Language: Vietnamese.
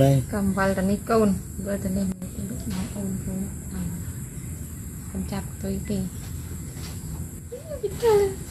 ấy cầm vào tao ní côn vừa tao ní ទុយគេ